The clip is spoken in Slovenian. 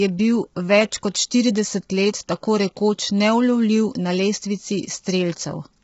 je bil več kot štirideset let tako rekoč neulovljiv na lestvici strelcev.